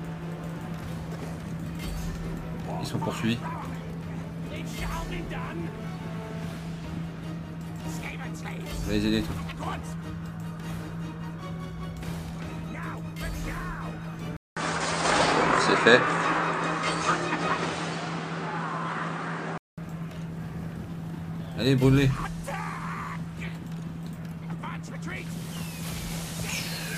s'enfuit. aider C'est fait. Allez, brûle-les. Un